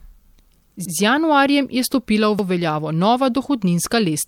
Z januarjem je stopila v veljavo nova dohodninska